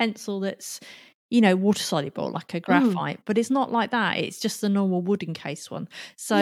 pencil that's, you know, water soluble like a mm. graphite, mm. but it's not like that. It's just the normal wooden case one. So,